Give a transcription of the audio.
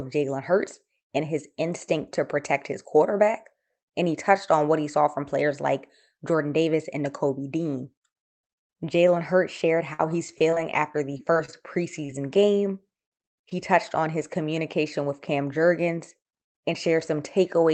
with Jalen Hurts and his instinct to protect his quarterback, and he touched on what he saw from players like Jordan Davis and Nakobe Dean. Jalen Hurts shared how he's feeling after the first preseason game. He touched on his communication with Cam Jurgens and shared some takeaways